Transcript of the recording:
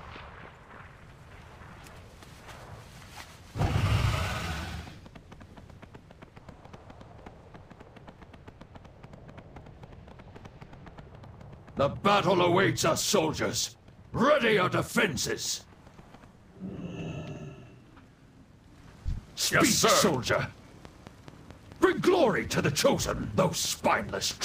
The battle awaits us, soldiers. Ready our defenses. Speak, yes, sir. soldier. Bring glory to the Chosen. Those spineless